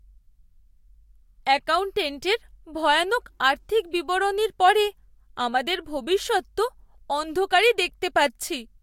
অ্যাকাউন্ট্যান্টের ভয়ানক আর্থিক বিবরণীর পরে আমাদের ভবিষ্যৎ তো অন্ধকারই দেখতে পাচ্ছি।